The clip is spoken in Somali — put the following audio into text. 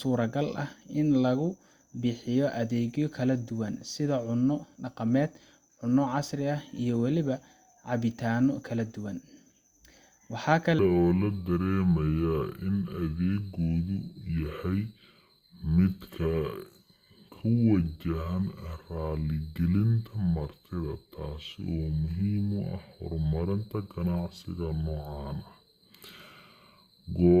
waxaa kale oo la dareemaya in adeegooda uu yahay mid wanagsan,